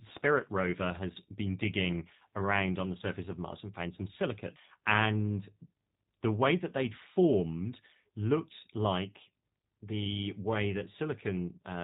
Spirit rover has been digging around on the surface of Mars and found some silicate. And the way that they'd formed looked like the way that silicon and